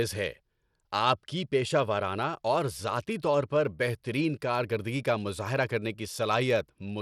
ہے۔ آپ کی پیشہ ورانہ اور ذاتی طور پر بہترین کارکردگی کا مظاہرہ کرنے کی صلاحیت